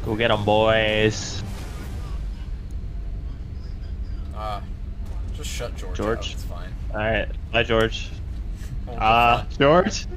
Go get them, boys. Uh, just shut George. George. Out. It's fine. All right. Bye, George. Ah, uh, George.